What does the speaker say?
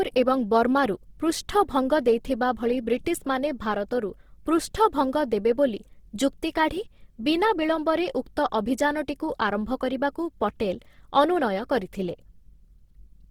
ଏବଂ ବର୍ମାରୁ ପୃଷ୍ଠଭଙ୍ଗ ଦେଇଥିବା ଭଳି ବ୍ରିଟିଶ୍‌ମାନେ ଭାରତରୁ ପୃଷ୍ଠଭଙ୍ଗ ଦେବେ ବୋଲି ଯୁକ୍ତି କାଢ଼ି, ବିନା ବିଳମ୍ବରେ ଉକ୍ତ ଅଭିଯାନଟିକୁ ଆରମ୍ଭ କରିବାକୁ ପଟେଲ ଅନୁନୟ କରିଥିଲେ ।